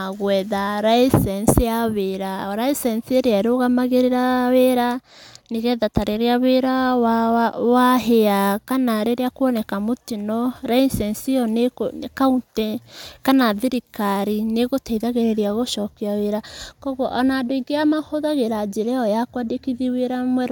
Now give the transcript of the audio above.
gwetha license ya wĩra, license ĩrĩa ĩrũgamagĩrĩra wĩra, nĩgetha ta rĩrĩa wĩra wahĩa kana ta rĩrĩa kuoneka mũtino license ĩyo kana thirikari nĩ ĩgũteithagĩrĩria gũcokia wĩra. Koguo ona andũ aingĩ mahũthagĩra njĩra ĩyo ya kwandĩkithia wĩra mwerũ